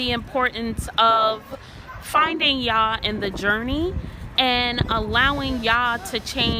the importance of finding Yah in the journey and allowing Yah to change